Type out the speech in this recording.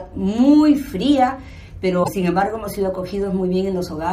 muy fría, pero sin embargo hemos sido acogidos muy bien en los